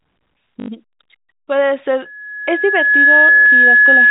Puede ser. Es divertido si vas con la